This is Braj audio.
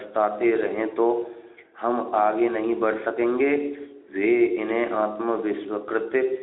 पछताते रहें, तो हम आगे नहीं बढ़ सकेंगे। वे इन्हें आत्मविक्षिप्ति